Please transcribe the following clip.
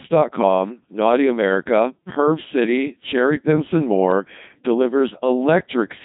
MILF.com, Naughty America, Perv City, Cherry Pimps, and more, delivers electric